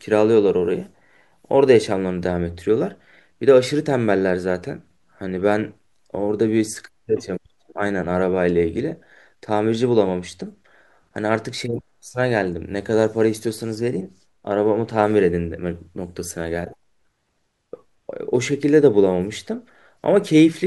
kiralıyorlar orayı. Orada yaşamlarını devam ettiriyorlar. Bir de aşırı tembeller zaten. Hani ben orada bir sıkıntı yaşamıştım. Aynen arabayla ilgili. Tamirci bulamamıştım. Hani artık şey noktasına geldim. Ne kadar para istiyorsanız vereyim. Arabamı tamir edin demek noktasına geldim. O şekilde de bulamamıştım. Ama keyifli